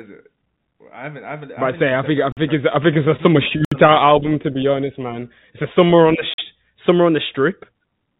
is it? I haven't. I haven't. I, haven't say, I think. I think it's. I think it's a summer shootout album. To be honest, man, it's a summer on the sh- summer on the strip.